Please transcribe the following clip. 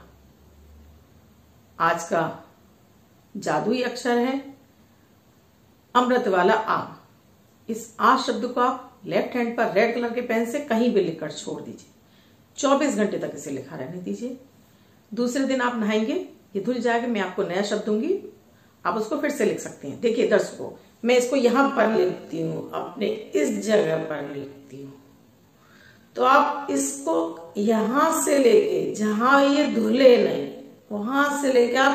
आज का जादुई अक्षर है अमृत वाला आ इस आ शब्द को आप लेफ्ट हैंड पर रेड कलर के पेन से कहीं भी लिखकर छोड़ दीजिए 24 घंटे तक इसे लिखा रहने दीजिए दूसरे दिन आप नहाएंगे ये धुल जाएगा मैं आपको नया शब्द दूंगी आप उसको फिर से लिख सकते हैं देखिए दर्शकों मैं इसको यहाँ पर लिखती हूँ अपने इस जगह पर लिखती हूँ तो आप इसको यहाँ से लेके जहाँ ये धुले नहीं वहाँ से लेके